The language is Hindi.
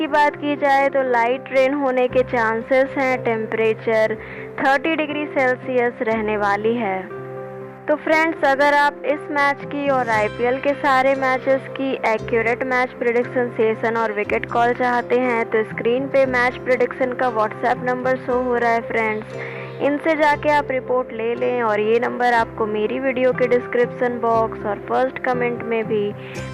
की बात की जाए तो लाइट रेन होने के चांसेस हैं टेम्परेचर 30 डिग्री सेल्सियस रहने वाली है तो फ्रेंड्स अगर आप इस मैच की और आईपीएल के सारे मैचेस की एक्यूरेट मैच प्रिडिक्शन सेशन और विकेट कॉल चाहते हैं तो स्क्रीन पे मैच प्रिडिक्शन का व्हाट्सएप नंबर शो हो रहा है फ्रेंड्स इनसे जाके आप रिपोर्ट ले लें और ये नंबर आपको मेरी वीडियो के डिस्क्रिप्शन बॉक्स और फर्स्ट कमेंट में भी